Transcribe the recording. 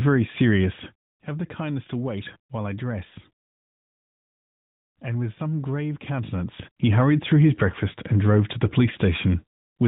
very serious. Have the kindness to wait while I dress. And with some grave countenance, he hurried through his breakfast and drove to the police station,